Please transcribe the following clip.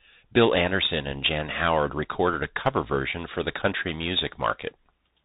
Bill Anderson and Jan Howard recorded a cover version for the country music market.